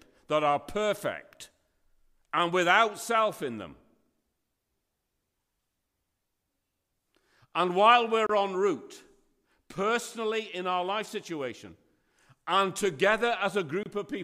that are perfect and without self in them. And while we're en route, personally in our life situation, and together as a group of